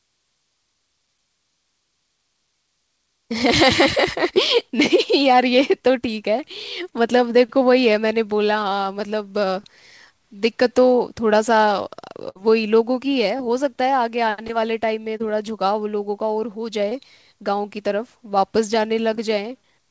नहीं यार ये तो ठीक है मतलब देखो वही है मैंने बोला हाँ मतलब अ, दिक्कत तो थोड़ा सा अ, वही लोगों की है हो सकता है आगे आने वाले टाइम में थोड़ा झुकाव लोगों का और हो जाए गांव की तरफ वापस जाने लग जाए